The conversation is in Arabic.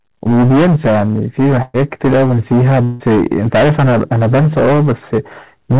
وبينسى يعني في حاجات كتير أوي بنسيها بس أنت عارف أنا أنا بنسى أه بس